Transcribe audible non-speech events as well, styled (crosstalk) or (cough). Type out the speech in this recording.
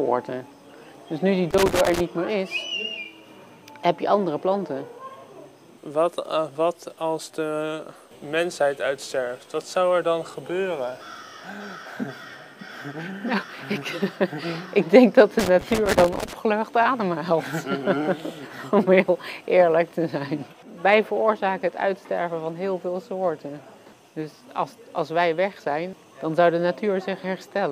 soorten. Dus nu die dodo er niet meer is, heb je andere planten. Wat, eh, wat als de mensheid uitsterft? Wat zou er dan gebeuren? Nou, ik, (laughs) ik, denk dat de natuur dan opgelucht ademhaalt. (laughs) Om heel eerlijk te zijn. Wij veroorzaken het uitsterven van heel veel soorten. Dus als, als wij weg zijn, dan zou de natuur zich herstellen.